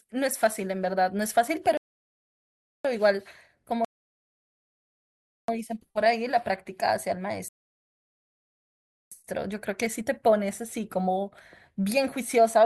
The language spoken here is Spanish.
no es fácil, en verdad, no es fácil, pero igual, como dicen por ahí, la práctica hace al maestro. Yo creo que si te pones así como bien juiciosa,